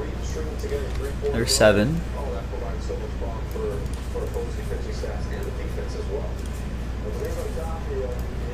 There's seven.